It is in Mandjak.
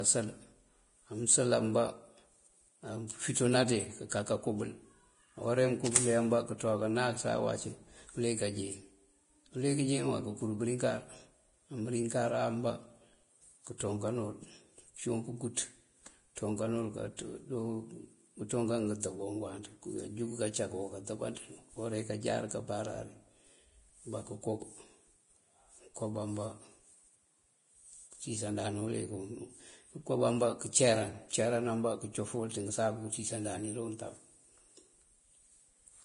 sël. Amëësël amba, aficoŋ náanţee këënkáa káankúubël. Uhora uwí kúubëwul amba, këënţúwá káanáakësa á uliyëk káanjíyëŋ. Uliyëk jíyëëmba këënkur pëërinkar mëënrinkar amba, këënţúunkan uwul. Cíiwun pëënkúuţ këënţúunkan uwul. Kanţúunkan kaadoo ngëënţúunkan ngëëtëb o ngëëwanţ. Këërúu káanjump káancag káantëbánţin. Uhora uwí káanjáar këëmpáarár uwí ambá këënkob, mëëkëënkob ambá këëntíisandan uliyëku, mëëkëënkob ambá këënceeran mëënceeran ambá këcof uwël dí ngëësa këëntíisandan untamb.